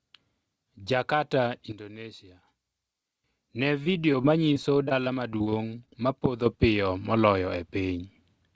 Jakarta, Indonesia: Ne vidio manyiso dala maduong' ma podho piyo moloyo e piny